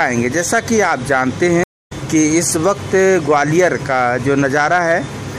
दिखाएंगे जैसा कि आप जानते हैं कि इस वक्त ग्वालियर का जो नज़ारा है